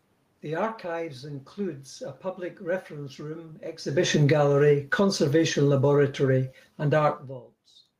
The Archives includes a public reference room, exhibition gallery, conservation laboratory, and art vaults.